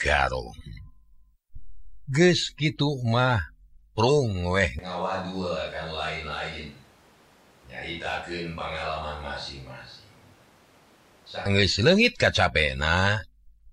garung ges gitu maha weh ngawa dua kanu lain-lain nyaritaken pengalaman masing-masing sanggeslennggit kacapena